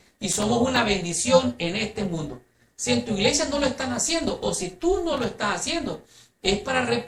y somos una bendición en este mundo. Si en tu iglesia no lo están haciendo o si tú no lo estás haciendo, es para